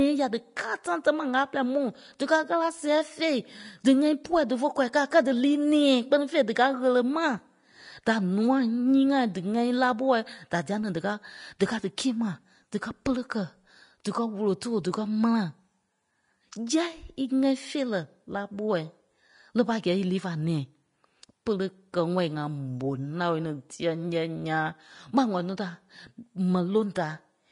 nɛ̃ɛ ya díkaa a tãi támaa ŋ̀âla pɛrɛi mu díkaa ɣâla sɛɣɛi fei. Dí ŋɛ́i pùɔi dífe kwaa kâai kɛ́ dí líi nɛ̃ɛ, kpɛ́ni fêi, díkaa ɣele ma da nûai nyíi ŋai dí ŋɛ́i lá ɓóɔɔi da dîa ni díkaa- díkaa dí kîe ma díkɛ pêle kɛ díkɛ wulo too díkɛ mãla. Yái í ŋɛ́i vèerɛ lá ɓóɔɔi, lɛ́ ɓé pâi gɛ̂i í líi fa nɛ̃ɛi, pêle kɛ́ ŋɔ̂i ŋa mò naoi ní dîa nyɛɛ ńyãa ḿva ŋ̀wɛli núu da mɛni loŋ da.